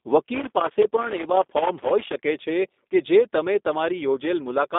વકીલ પાસે પણ એવા ફોર્મ હોઈ શકે છે કે જે તમે તમારી યોજેલ મુલાકાત